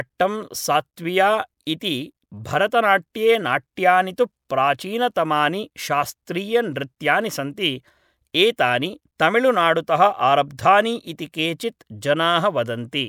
अट्टं सत्त्विया इ्ति भरतनाट्ये नाट्यानि तु प्राचीनतमानि शास्त्रीयनृत्यानि सन्ति एतानि तमिळुनाडुतः आरब्धानि इति केचित् जनाः वदन्ति